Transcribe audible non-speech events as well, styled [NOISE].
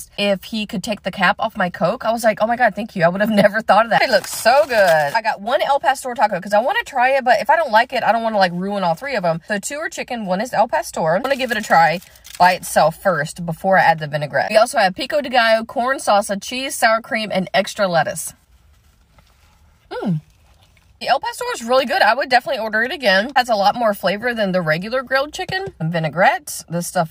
if he could take the cap off my Coke. I was like, oh my God, thank you. I would have [LAUGHS] never thought of that. It looks so good. I got one El Pastor taco because I want to try it, but if I don't like it, I don't want to like ruin all three of them. So two are chicken, one is El Pastor. I'm going to give it a try by itself first before I add the vinaigrette. We also have pico de gallo, corn salsa, cheese, sour cream, and extra lettuce. Mmm. The El Pastor is really good. I would definitely order it again. Has a lot more flavor than the regular grilled chicken. Vinaigrette. This stuff